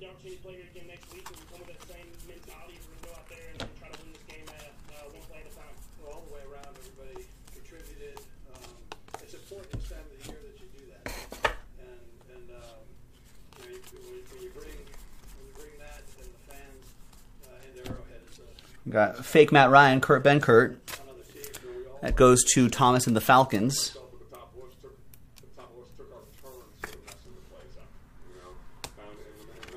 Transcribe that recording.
got fake Matt Ryan, Kurt Benkert. That goes to Thomas and the Falcons.